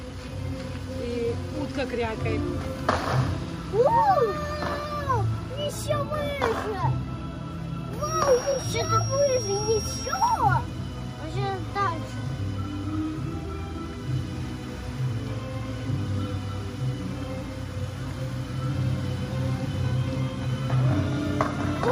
муха крякает. Вау! Еще выше! Вау, еще выше! Еще!